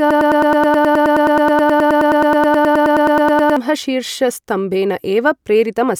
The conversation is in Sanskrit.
सिंहशीर्षस्तम्भेन एव प्रेरितमस्ति।